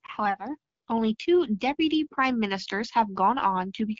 However, only two Deputy Prime Ministers have gone on to